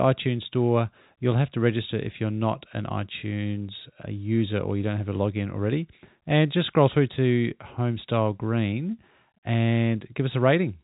iTunes store. You'll have to register if you're not an iTunes uh, user or you don't have a login already. And just scroll through to Homestyle Green and give us a rating.